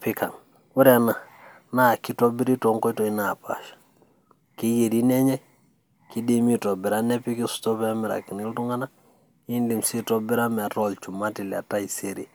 apik ang'. Ore ena, na kitobiri tonkoitoii napaasha. Keeri nenyai, kidimi itobira nepiki store pemirakini iltung'anak, idim si aitobira metaa olchumati letaisere